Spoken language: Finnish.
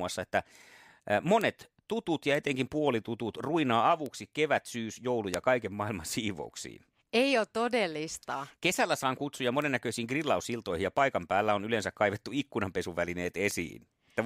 muassa, että monet tutut ja etenkin puolitutut ruinaa avuksi kevät, syys, joulu ja kaiken maailman siivouksiin. Ei ole todellista. Kesällä saan kutsuja monennäköisiin grillausiltoihin ja paikan päällä on yleensä kaivettu ikkunanpesuvälineet esiin. Että